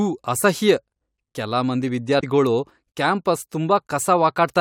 ಅಸಹ್ಯ್, ಕೆಲ ಮಂದಿ ವಿದ್ಯಾರ್ಥಿಗೊಳು ಕ್ಯಾಂಪಸ್ ತುಂಬಾ ಕಸಾ ವಕಾಟ್ತಾರ.